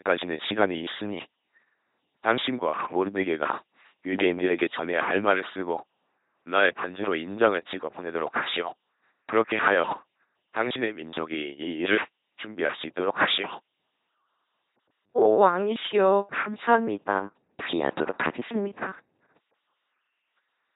13일까지는 시간이 있으니 당신과 모르드게가 유대인들에게 전해야 할 말을 쓰고 나의 반지로 인장을 찍어 보내도록 하시오. 그렇게 하여 당신의 민족이 이 일을 준비할 수 있도록 하시오. 오 왕이시여 감사합니다. 그리하도록 하겠습니다.